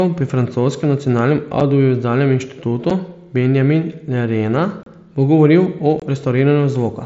pri francoskem Nacionalnem avdiovizualnem inštitutu Benjamin Lerena bo govoril o restavriranju zvoka.